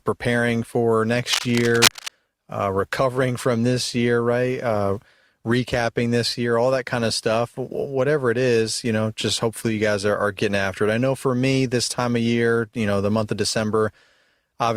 preparing for next year, uh, recovering from this year, right? Uh, recapping this year, all that kind of stuff, whatever it is, you know, just hopefully you guys are, are getting after it. I know for me, this time of year, you know, the month of December